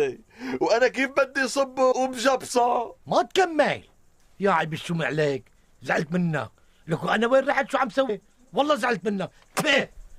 وانا كيف بدي صبه ومجبصه ما تكمل يا عيب الشمع عليك زعلت منك لك انا وين رحت شو عم سوي والله زعلت منك انتبه